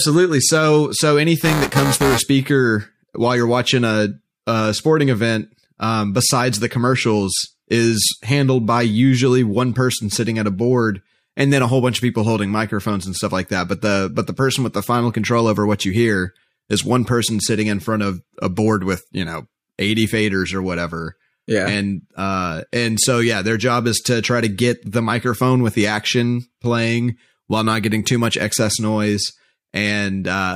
absolutely. So so anything that comes through a speaker while you're watching a, a sporting event, um, besides the commercials, is handled by usually one person sitting at a board and then a whole bunch of people holding microphones and stuff like that. But the but the person with the final control over what you hear is one person sitting in front of a board with you know 80 faders or whatever. Yeah. And uh and so yeah, their job is to try to get the microphone with the action playing while not getting too much excess noise and uh,